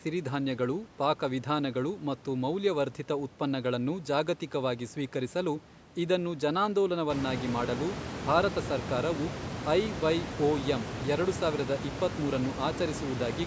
ಸಿರಿಧಾನ್ಯಗಳು, ಪಾಕವಿಧಾನಗಳು ಮತ್ತು ಮೌಲ್ಯವರ್ಧಿತ ಉತ್ಪನ್ನಗಳನ್ನು ಜಾಗತಿಕವಾಗಿ ಸ್ವೀಕರಿಸಲು ಇದನ್ನು ಜನಾಂದೋಲನವನ್ನಾಗಿ ಮಾಡಲು ಭಾರತ ಸರ್ಕಾರವು ಐವೈಒಎಂ, ಎರಡು ಸಾವಿರದ ಇಪ್ಪತ್ಮೂರನ್ನು ಆಚರಿಸುವುದಾಗಿ